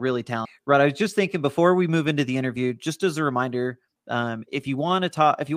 really talented right i was just thinking before we move into the interview just as a reminder um, if you want to talk if you